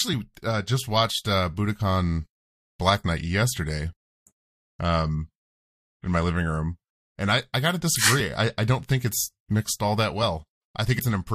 actually uh, just watched uh, Budokan Black Night yesterday um, in my living room. And I, I got to disagree. I, I don't think it's mixed all that well. I think it's an